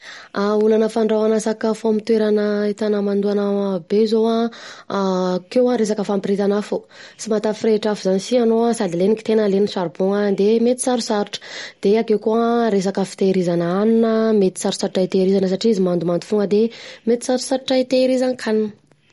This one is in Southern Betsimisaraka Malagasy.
Olana fandrahoana sakafo amin'ny toerana ahitana hamandona be zao an akeo an resaka fampiretana afo tsy matafirehitra afo zany sy anao an, sady legna kitaina, legna saribao an, de mety sarotsarotra, de akeo koa resaka fitehirizana hanina mety sarotsarotra hitehirizana satria izy mandomando foana de, mety sarotrarotra hitrehirizan-kanina.